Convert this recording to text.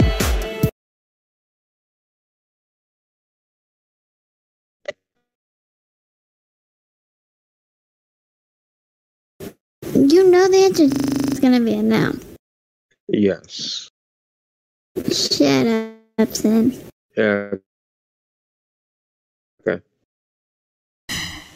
You know the answer gonna be a no. Yes. Shut up, son. Yeah. Okay.